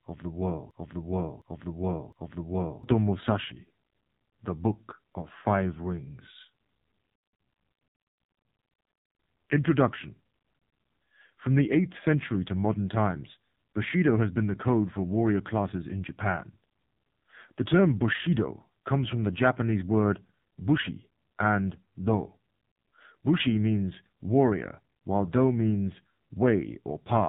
Miyamoto Musashi, The Book of Five Rings. Introduction From the 8th century to modern times, Bushido has been the code for warrior classes in Japan. The term Bushido comes from the Japanese word bushi and do. Bushi means warrior, while do means way or path.